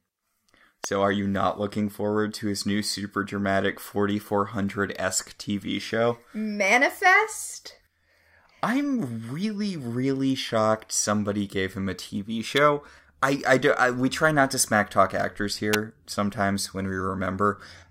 So, are you not looking forward to his new super dramatic 4400 esque TV show? Manifest? I'm really, really shocked somebody gave him a TV show. I, I, do, I, we try not to smack talk actors here sometimes when we remember,